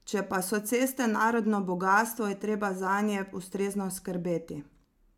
Če pa so ceste narodno bogastvo, je treba zanje ustrezno skrbeti.